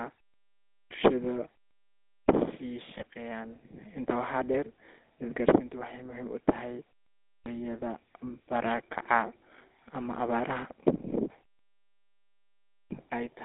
bulshada sii shaqeeyaan. Intaa waxaa dheer, isgaarsiintu waxay muhiim u tahay xilliyada barakaca ama abaaraha marka ay